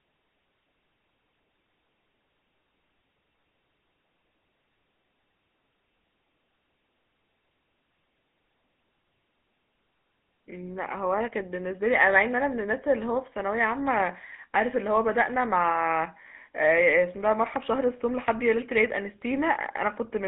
مم، لا هو انا كانت بالنسبه لي أنا- مع ان انا من الناس اللي هو في ثانويه عامه عارف اللي هو بدانا مع آه، اسمه ده مرحب شهر الصوم لحد يا ليله العيد انستينا انا كنت من